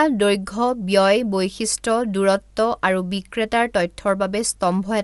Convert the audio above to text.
দৈৰ্ঘ্য, ব্যয়, বৈশিষ্ট্য, দূৰত্ব আৰু বিক্ৰেতাৰ তথ্যৰ বাবে স্তম্ভ